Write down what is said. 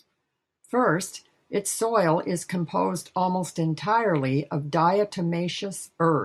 First, its soil is composed almost entirely of diatomaceous earth.